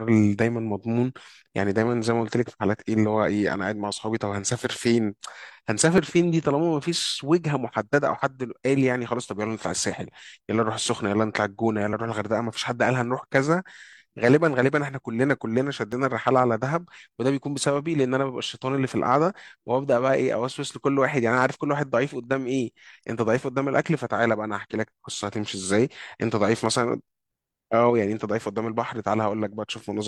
اللي دايما مضمون يعني دايما زي ما قلت لك في حالات ايه اللي هو ايه انا قاعد مع اصحابي طب هنسافر فين هنسافر فين دي طالما مفيش وجهه محدده او حد قال يعني خلاص طب يلا نطلع الساحل يلا نروح السخنه يلا نطلع الجونه يلا نروح الغردقه مفيش حد قال هنروح كذا غالبا غالبا احنا كلنا كلنا شدينا الرحاله على دهب وده بيكون بسببي لان انا ببقى الشيطان اللي في القعده وابدا بقى ايه اوسوس لكل واحد يعني انا عارف كل واحد ضعيف قدام ايه انت ضعيف قدام الاكل فتعالى بقى انا هحكي لك القصه هتمشي ازاي انت ضعيف مثلا اه يعني انت ضعيف قدام البحر تعالى هقول لك بقى تشوف مناظر